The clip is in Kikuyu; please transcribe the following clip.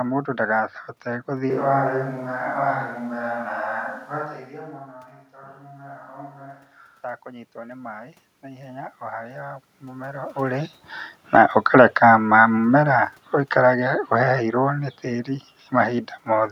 mũndũ ndakahote gũthiĩ o harĩ mũmera o harĩ mũmera na ũgateithia mũno tondũ o mũmera o mũmera nĩ ũhotaga kũnyitwo nĩ maĩ na ihenya o harĩa mũmera ũrĩ, na ũkareka mũmera ũikare ũheheirwo nĩ tĩri mahinda mothe.